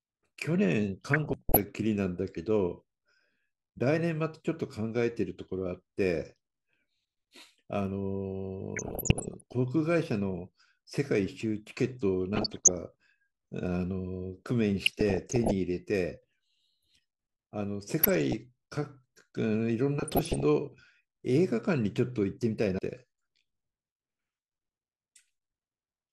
去年韓国行ったきりなんだけど、来年またちょっと考えているところあって、あのー航空会社の世界一周チケットをなんとか、あのー、工面して手に入れて、あの、世界各、うんいろんな都市の映画館にちょっと行ってみたいなて。